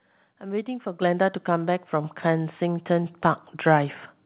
I'm waiting for Glenda to come back from Kensington Park Drive